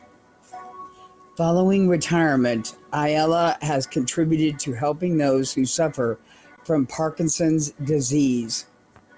Following retirement, Ayala has contributed to helping those who suffer from Parkinson's disease.